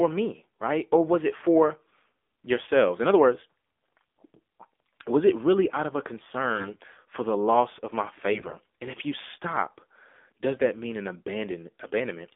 me, right? Or was it for yourselves? In other words, was it really out of a concern for the loss of my favor? And if you stop, does that mean an abandon abandonment